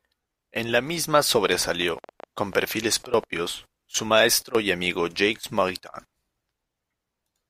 En la misma sobresalió, con perfiles propios, su maestro y amigo Jacques Maritain.